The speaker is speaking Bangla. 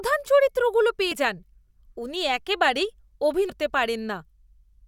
প্রধান চরিত্রগুলো পেয়ে যান। উনি একেবারেই অভিনয় করতে পারেন না!